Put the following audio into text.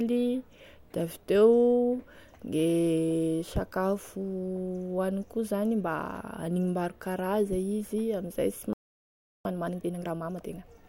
da avy teo gne sakafo hoanigny koa zany mba aniny maro karaza izy, amin'izay sy manimanigny te hihina raha mamy ategna.